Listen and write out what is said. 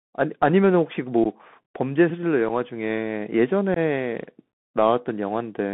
아니, 아니면 혹시 그 뭐 범죄 스릴러 영화 중에 예전에 나왔던 영화인데